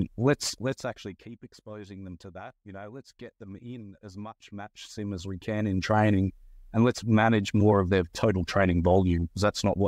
let's let's actually keep exposing them to that. You know, let's get them in as much match sim as we can in training, and let's manage more of their total training volume because that's not what